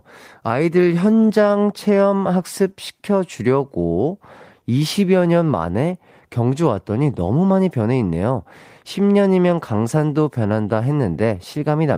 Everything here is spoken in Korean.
아이들 현장 체험 학습 시켜주려고 20여 년 만에 경주 왔더니 너무 많이 변해 있네요. 10년이면 강산도 변한다 했는데 실감이